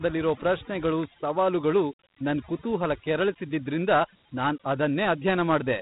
ಪ್ರಶ್ನೆಗಳು, ಸವಾಲುಗಳು ನನ್ ಕುತೂಹಲ ಕೆರಳಿಸಿದ್ದಿದ್ರಿಂದ ನಾನ್ ಅದನ್ನೇ ಅಧ್ಯಯನ ಮಾಡ್ದೆ.